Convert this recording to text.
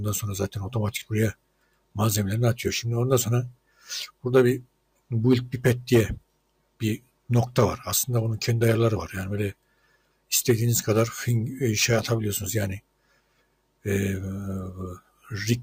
Ondan sonra zaten otomatik buraya malzemelerini atıyor. Şimdi ondan sonra burada bir build pipet diye bir nokta var. Aslında bunun kendi ayarları var. Yani böyle istediğiniz kadar e, şey atabiliyorsunuz yani e,